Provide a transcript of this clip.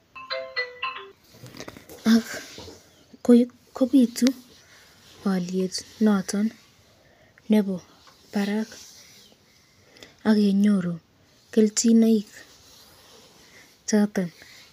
,ak kobitu alyet noton nebo barak akenyoru kelchinoik choton